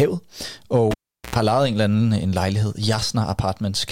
havet, og har lejet en eller anden en lejlighed. Jasna Apartments, kan